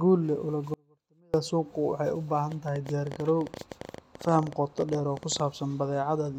guul leh ula suuqu waxay u baahan tahay diyaar garow, faham qoto dheer oo ku saabsan badeecada aad